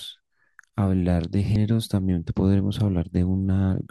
hablar de géneros, también te podremos hablar de una